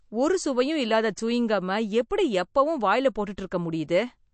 ஒரு சுவையும் இல்லாத சூயிங் கம்ம எப்படி எப்பவும் வாயில போட்டுட்டு இருக்க முடியுது?